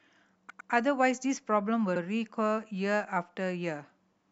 otherwise this problem will recur year after year